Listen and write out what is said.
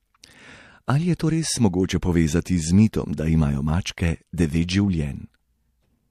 Ali je to res mogoče povezati z mitom, da imajo mačke devet življenj?